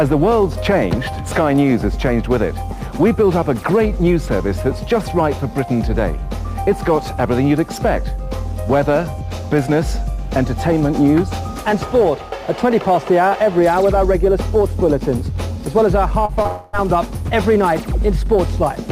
As the world's changed, Sky News has changed with it. We built up a great news service that's just right for Britain today. It's got everything you'd expect. Weather, business, entertainment news and sport at 20 past the hour every hour with our regular sports bulletins, as well as our half-hourly roundup every night in Sports Life.